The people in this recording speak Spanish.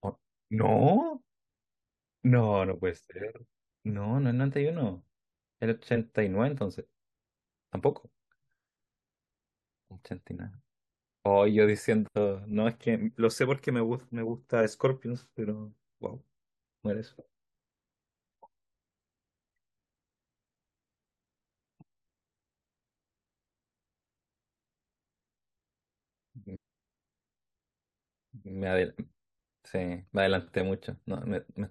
Oh, no, no, no puede ser. No, no es noventa y uno El 89 entonces. Tampoco. 89. Oh, yo diciendo, no, es que lo sé porque me, gus- me gusta Scorpions, pero wow, no era eso. Me adel- sí, me adelanté mucho. No, me, me